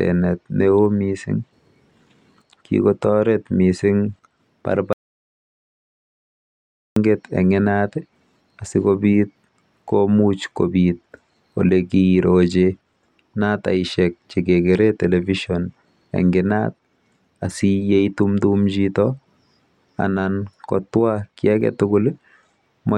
asenet neoo mising. Kikotoret mising barbaret keringet eng inat asikobit komuch kobit olekiroji nataishek chekikeree Television eng inat asiyeitumtum chito anan kotwa kiy age tugul